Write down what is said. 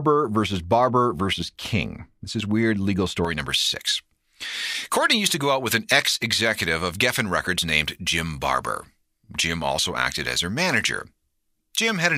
versus Barber versus King. This is weird legal story number six. Courtney used to go out with an ex executive of Geffen Records named Jim Barber. Jim also acted as her manager. Jim had an